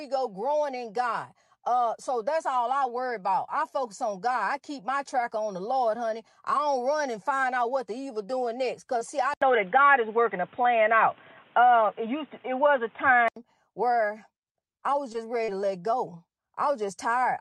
go growing in God. Uh, so that's all I worry about. I focus on God. I keep my track on the Lord, honey. I don't run and find out what the evil doing next. Cause see, I know that God is working a plan out. Uh, it used to, it was a time where I was just ready to let go. I was just tired.